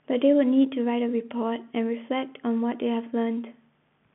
but they would need to write a report and reflect on what they have learnt